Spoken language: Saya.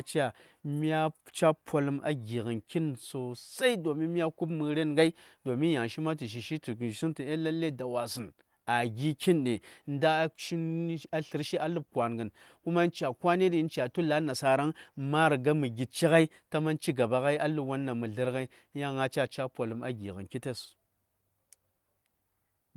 ca, ca polum a gi ngən kin sosai domin mya ku:b məren ngan domin Yashi ma ta shishi tə isəng tu lallai dawasəng ləb a gi: kin ɗi ngən a tsərsh ləb kwangən, kuma ca kwani di ca tu la: nasarang ma riga mə gidshi ngai ta man cigaba ngai a ləbwon dang mədlər ngai yan a ca polum a gingən kites